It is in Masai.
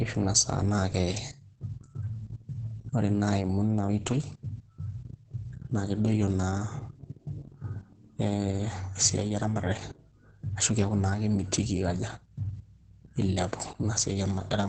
naimu inaoitoi na kedoyo na esiaia eramatare neaku ilepu inasiaia